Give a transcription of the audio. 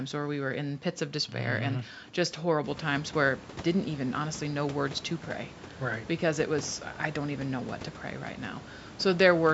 where we were in pits of despair mm-hmm. and just horrible times where didn't even honestly know words to pray. Right. Because it was, I don't even know what to pray right now. So there were